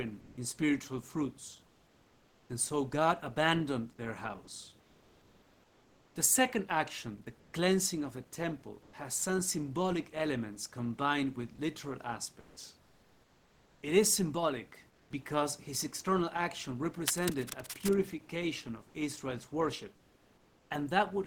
in spiritual fruits, and so God abandoned their house. The second action, the cleansing of the temple, has some symbolic elements combined with literal aspects. It is symbolic because his external action represented a purification of Israel's worship, and that would